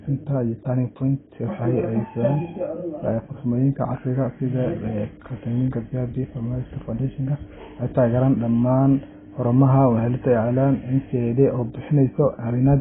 Sidoo kale, xarumo sida Tigoni Treatment Centre iyo Turning Point Centre waxay adeegsanayaan farsamooyin casri ah sida ketamine therapy. Faraja Foundation waxay taageertaa dadka xiran si ay ugu noqdaan bulshada. Dhammaan xarumahan waxaa lagu taageeraa ama la shaqeeyaan hay’adda NACADA, oo bixinaysa caawimaad